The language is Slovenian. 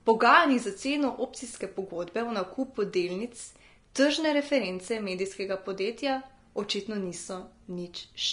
V pogajanjih za ceno opcijske pogodbe o nakupu delnic tržne reference medijskega podjetja očitno niso nič